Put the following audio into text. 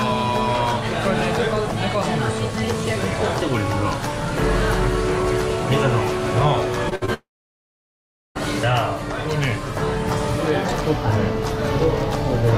水野のじゃあここねちょっとね